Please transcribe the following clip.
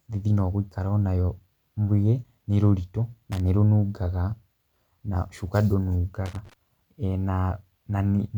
thithino ũgũikara o nayo mwĩrĩ, nĩ rũritũ na nĩrũnungaga na cuka ndũnungaga. Na na